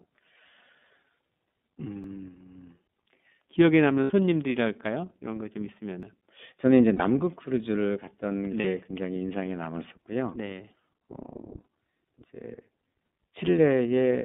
음... 기억에 남는 손님들이랄까요? 이런 거 좀 있으면은. 저는 이제 남극 크루즈를 갔던 네. 게 굉장히 인상에 남았었고요. 네. 어, 이제